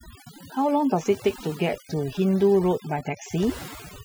how long does it take to get to Hindoo Road by taxi